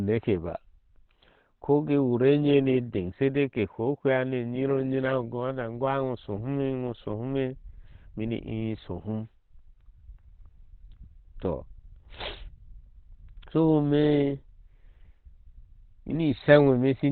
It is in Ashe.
uneke ba. ko kin wur eye ni edeŋ saidai ke nyira onyira nike hwea ohwea. usu goh ata aŋwa iŋo ushokun ko shaa meti il inshohen ime ni isem eme ishin